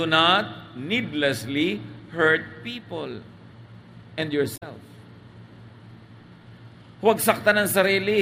not needlessly hurt people and yourself. Huwag saktan ang sarili